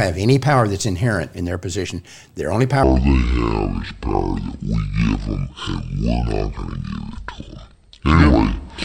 have any power that's inherent in their position. Their only power they have is power that we give them, and we're not going to give it to them. Anyway. Yep.